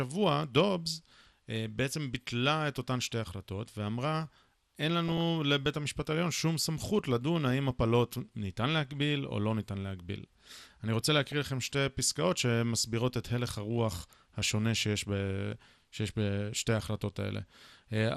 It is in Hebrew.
שבוע, דובס, בעצם ביטלה את אותן שתי החלטות ואמרה, אין לנו לבית המשפט העליון שום סמכות לדון האם הפלות ניתן להגביל או לא ניתן להגביל. אני רוצה להקריא לכם שתי פסקאות שמסבירות את הלך הרוח השונה שיש, ב, שיש בשתי ההחלטות האלה.